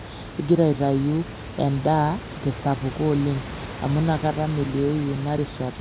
ingira aitayu endaa tesapuko oleng amu inakata meliou ina rishata